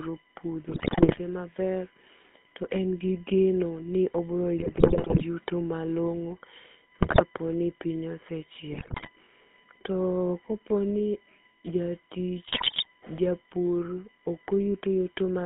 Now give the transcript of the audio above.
opuro puithe maber to en gi geno ni obiro yudo nwang'o yuto malong'o kapo ni piny osechiek. To kopo ni jatich japur okoyuto yuto